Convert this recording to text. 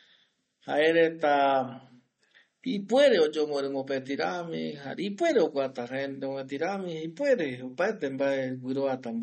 jaereta ipuere oyombori mopeti rami jare ipuere oguata jaendie mopeti rami, ipuere opaete mbae guiroata